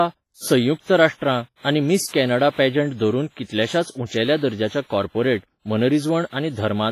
संयुक्त राष्ट्रां आनी मिस कॅनडा पॅजंट धरून कितल्याशाच उंचेल्या दर्ज्याच्या कॉर्पोरेट, मनरिजवण आनी धर्मादाय